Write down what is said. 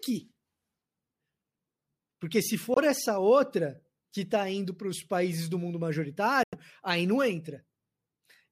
aqui. Porque se for essa outra que está indo para os países do mundo majoritário, aí não entra.